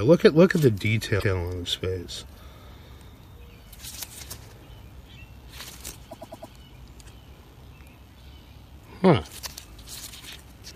Look at look at the detail on his face. Huh.